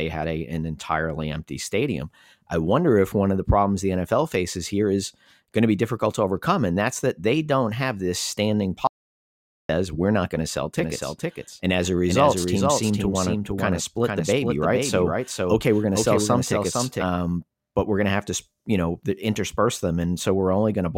had a, an entirely empty stadium. I wonder if one of the problems the NFL faces here is going to be difficult to overcome, and that's that they don't have this standing says we're not going to sell tickets. And as a result, teams seem to want to kind of split the baby, right? So, okay, we're going to sell some tickets, um, but we're going to have to, you know, intersperse them. And so we're only going to